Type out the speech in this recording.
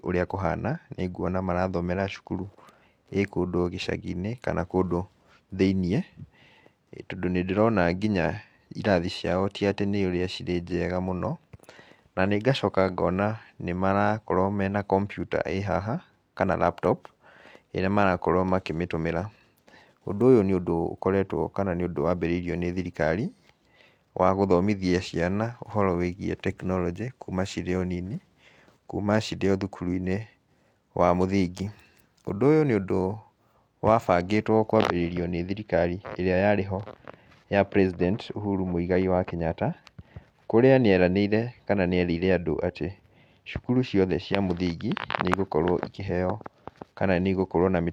ũrĩa kũhana , nĩ nguona nĩ ũkuona marathomera cukuru ĩrĩ kũndũ gĩcagi-inĩ, kana kũndũ thĩiniĩ, tondũ nĩ ndĩrona nginya irathi ciao ti atĩ nĩ ũrĩa cirĩ njega mũno. Naniĩ ngacoka ngona nĩmarakorwo marĩ na computer ĩrĩ haha kana laptop ĩrĩ haha ĩrĩa marakorwo makĩmĩhũthĩra. Ũndũ ũyũ nĩ ũndũ ũkoretwo, kana nĩ ũndũ wambĩrĩirio nĩ thirikari wa gũthomithia ciana ũhoro wĩgiĩ technology kuma cirĩ o nini, kuma cirĩ o cukuruinĩ wa mũthingi. Ũndũ ũyũ nĩ ũndũ wa mbangĩtũo kũambĩrĩrio nĩ thirikari ĩrĩa yarĩho ya president Uhuru Muigai wa Kenyatta, kũrĩa nĩ eranĩire kana nĩ erĩire andũ cukuru ciothe cia mũthingi, nĩ cigũkorũo ikĩheo, kana nĩ igũkorũo na